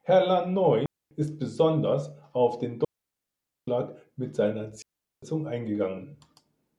Herr Lannoye ist besonders auf den Vorschlag mit seiner Zielsetzung eingegangen.